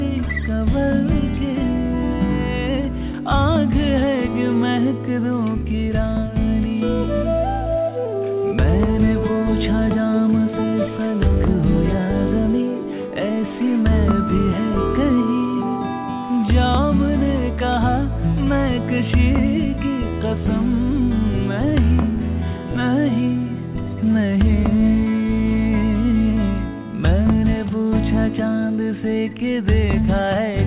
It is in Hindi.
कवल के आग है कि दो की रानी मैंने पूछा जाम से फलक हो या जमी ऐसी मैं भी है कहीं जा खुशी की कसम नहीं नहीं नहीं मैंने पूछा चांद से कि देखा है